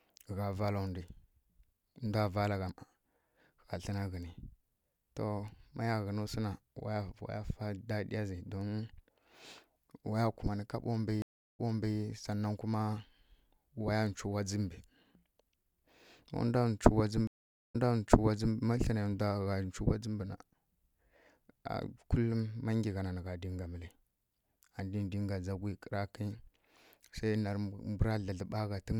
nǝ gha vala ndwi, nǝ ndwa vala gha mma, ƙha thlǝna kǝnǝ, to ma ya ghǝnu swu na, wa ya ji dadiya zǝ don wa ya kumanǝ kaɓo mbǝ saˈa nan kuma wa ya wadzǝ mbǝ má thlǝnai ya wadzǝ mbǝ na a kulum ma nggyi gha na nǝ gha dinga mǝlǝ, anǝ dinga ndza ƙhǝirakǝi sai nai mbura dlǝdlǝɓa gha tun